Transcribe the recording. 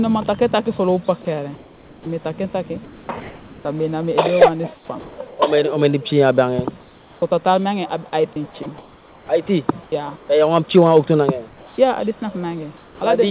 no matake take solo pakere mi take take da mi na mi ede wan spam o me o me ya bangen ko total mangi ab aitin chim Haiti? Ya. Yeah. Yang amchi wan okto Ya, adis nak mangen. Ala di